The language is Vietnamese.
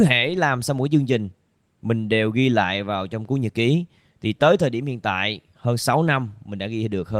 hễ làm xong mỗi chương trình mình đều ghi lại vào trong cuốn nhật ký thì tới thời điểm hiện tại hơn 6 năm mình đã ghi được hơn